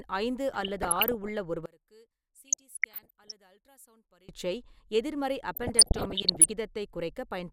ஐந்து அல்லது ஆறு உள்ள ஒருவருக்கு, சிடி ஸ்கேன் அல்லது அல்ட்ராசவுண்ட் பரீட்சை எதிர்மறை அப்பென்டெக்டோமியின் விகிதத்தைக் குறைக்கப்